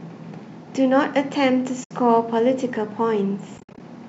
do not attempt to score political points